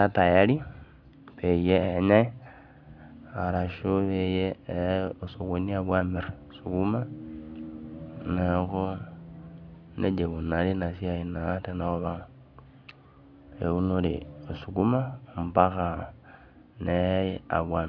tayari peyie enyae ashu peyae osokoni neaku nejia ikunari enasia tenkop aang eunoto esukuma ambaka nepuoi amir